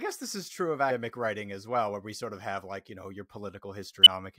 guess this is true of academic writing as well, where we sort of have like, you know, your political history, economic